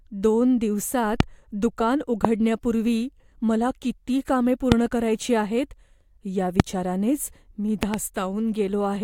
दोन दिवसांत दुकान उघडण्यापूर्वी मला किती कामे पूर्ण करायची आहेत, या विचारानेच मी धास्तावून गेलो आहे.